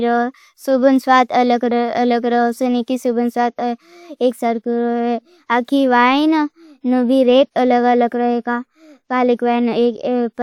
रे। सुबन साठ अलग रो अलग रो सुनी के सरकरआ आ की वाईन। नवी रे अलग अलग कालिक वाईन